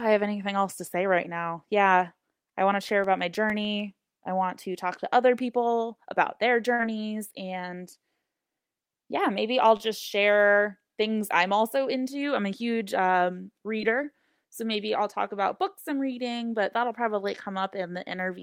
I have anything else to say right now. Yeah, I want to share about my journey. I want to talk to other people about their journeys and yeah, maybe I'll just share things I'm also into. I'm a huge um, reader. So maybe I'll talk about books I'm reading, but that'll probably come up in the